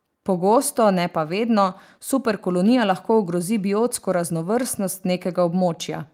Pogosto, ne pa vedno, superkolonija lahko ogrozi biotsko raznovrstnost nekega območja.